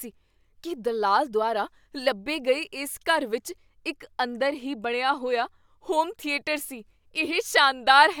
ਸੀ ਕੀ ਦਲਾਲ ਦੁਆਰਾ ਲੱਭੇ ਗਏ ਇਸ ਘਰ ਵਿੱਚ ਇੱਕ ਅੰਦਰ ਹੀ ਬਣਿਆ ਹੋਇਆ ਹੋਮ ਥੀਏਟਰ ਸੀ। ਇਹ ਸ਼ਾਨਦਾਰ